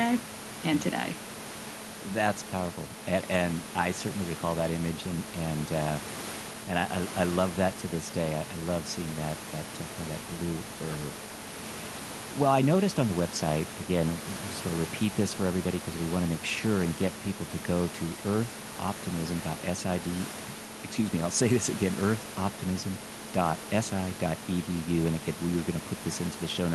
and today. That's powerful, and, and I certainly recall that image, and and uh, and I, I love that to this day. I, I love seeing that that uh, kind of that blue Earth. Well, I noticed on the website, again, we just want to repeat this for everybody because we want to make sure and get people to go to earthoptimism.sid. Excuse me, I'll say this again earthoptimism.si.edu. And again, we were going to put this into the show